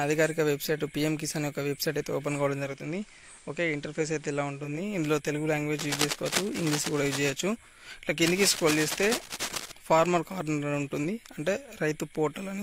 అధికారిక website PM Kisan యొక్క website అయితే ఓపెన్ కావడం జరుగుతుంది ఓకే ఇంటర్ఫేస్ అయితే ఇలా ఉంటుంది ఇందులో తెలుగు లాంగ్వేజ్ యూజ్ చేసుకోవచ్చు ఇంగ్లీష్ కూడా యూజ్ చేయొచ్చు ఇట్లా కిందికి స్క్రోల్ చేస్తే ఫార్మర్ కార్నర్ ఉంటుంది అంటే రైతు పోర్టల్ అని